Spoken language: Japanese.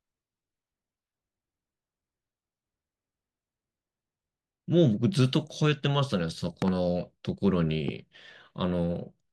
もう僕ずっと通ってましたね、そこのところに。あの、